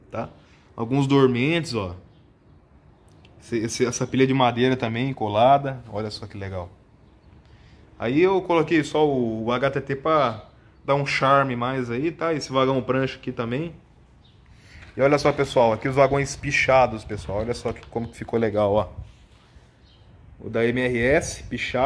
tá? alguns dormentes, ó. essa pilha de madeira também colada, olha só que legal. Aí eu coloquei só o HTT para dar um charme mais aí, tá? Esse vagão prancha aqui também. E olha só, pessoal, aqui os vagões pichados, pessoal. Olha só que, como que ficou legal, ó. O da MRS, pichado.